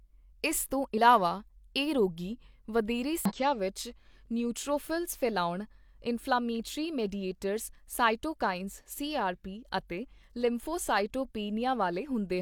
ਇਸ ਤੋਂ ਇਲਾਵਾ, ਇਹ ਰੋਗੀ ਵਧੇਰੇ ਸੰਖਿਆ ਵਿੱਚ ਨਿਊਟ੍ਰੋਫ਼ਿਲਸ ਫੈਲਾਉਣ, ਇਨਫ਼ਲੇਮੇਟਰੀ ਮੀਡੀਏਟਰਜ਼ ਸਾਇਟੋਕਾਈਨ, ਸੀਆਰਪੀ ਅਤੇ ਲਿੰਫ਼ੋਸਾਇਟੋਪੈਨੀਆ ਵਾਲੇ ਹੁੰਦੇ